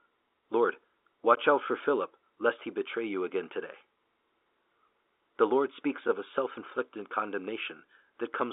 Lord, watch out for Philip, lest he betray you again today. The Lord speaks of a self inflicted condemnation that comes